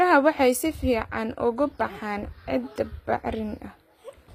Miraha waxay si fiican uga baxaan ciidda bacrin ah.